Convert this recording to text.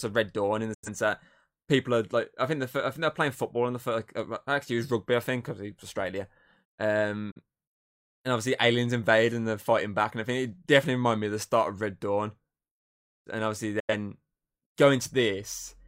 Red Dawn in the sense that people are like, I think the I think they're playing football in the first. Uh, actually, it was rugby, I think, because it's Australia. Um, and obviously aliens invade and they're fighting back, and I think it definitely reminded me of the start of Red Dawn. And obviously, then going to this,